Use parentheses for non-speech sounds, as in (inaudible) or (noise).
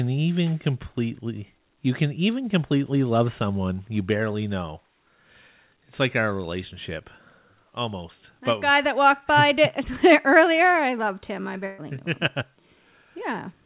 even completely you can even completely love someone you barely know. It's like our relationship. Almost. The but guy that walked by (laughs) earlier, I loved him. I barely knew him. (laughs) yeah.